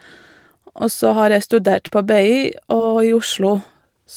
Og så har jeg studert på BI og i Oslo,